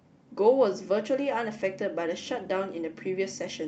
gold was virtually unaffected by the shutdown in the previous session